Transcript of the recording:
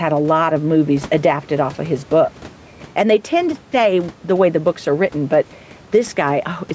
had a lot of movies adapted off of his book. And they tend to stay the way the books are written, but this guy, oh,